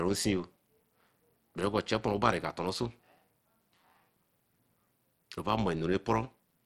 osinro berekkor chepor obari ka toranru soe, obamur enu rai pooror